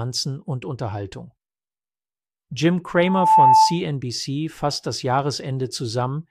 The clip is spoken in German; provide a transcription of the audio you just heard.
Finanzen und Unterhaltung. Jim Cramer von CNBC fasst das Jahresende zusammen,